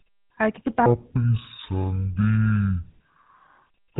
Aí o que que eu tava pensando de...